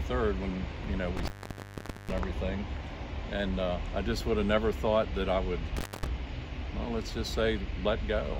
23rd when you know we everything and uh, I just would have never thought that I would, well, let's just say, let go